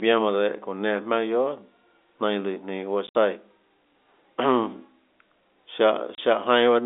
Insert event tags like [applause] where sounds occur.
noviembre dehâ çounã nenã jmaønâ guiohà jnainã líã jninå guéâ tsaíã [noise] siáhã siáhã jainã bahâ